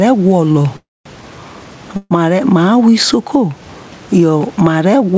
re gwolo ma ma awho isoko yo ma re